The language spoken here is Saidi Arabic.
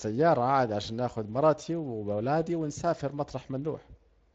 السيارة عاد عشان اخد مرتي وولادي ونسافر عاد مطرح ما نروح